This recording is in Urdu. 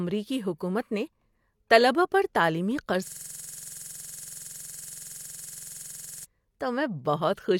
امریکی حکومت نے طلبہ پر تعلیمی قرض تو میں بہت خوش